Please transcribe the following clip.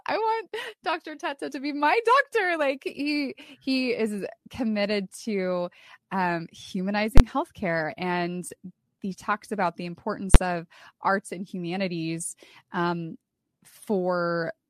I want Dr. Tetteh to be my doctor. Like he he is committed to um, humanizing healthcare and he talks about the importance of arts and humanities um, for